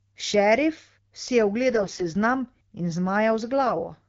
Šerif si je ogledal seznam in zmajal z glavo.